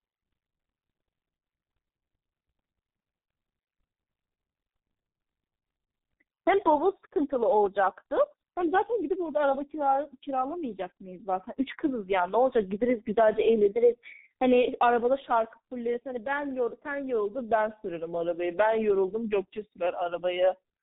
Hem bavul sıkıntılı olacaktı. Hem zaten gidip orada araba kira kiralamayacak mıyız zaten? Üç kızız yani ne olacak gideriz güzelce eğleniriz. Hani arabada şarkı fulleriz. Hani ben yor sen yoruldun ben sürerim arabayı. Ben yoruldum Gökçe sürer arabayı.